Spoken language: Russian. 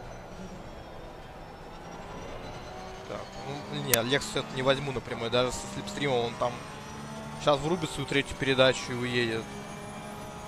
Не, Лексус это не возьму напрямую. Даже со слепстримом он там сейчас врубит свою третью передачу и уедет.